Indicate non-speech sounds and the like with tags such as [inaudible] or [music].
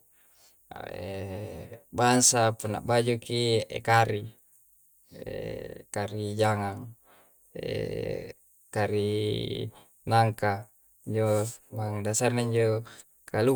[hesitation] bansa punna bajuki ekari. [hesitation] kari jangang, [hesitation] kari [hesitation] nangka, njo bahang dasarna njo kaluku,